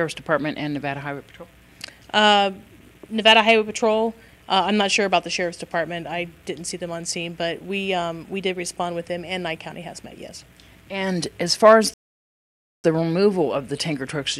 Department and Nevada Highway Patrol. Uh, Nevada Highway Patrol. Uh, I'm not sure about the sheriff's department. I didn't see them on scene, but we um, we did respond with them, and Nye County HazMat. Yes. And as far as the removal of the tanker trucks,